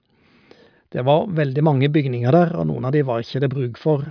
det var veldig mange bygninger der, og noen av de var ikke det bruk for.